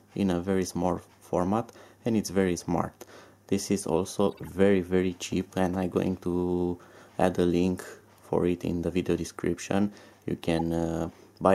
in a very small format and it's very smart. This is also very very cheap and I'm going to add a link for it in the video description you can uh, buy